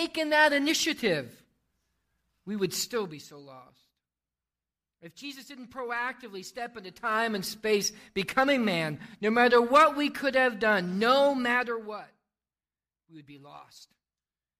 taken that initiative, we would still be so lost. If Jesus didn't proactively step into time and space, becoming man, no matter what we could have done, no matter what, we would be lost